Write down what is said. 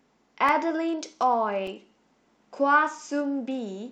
Adeline Ooi Kwa Soon Bee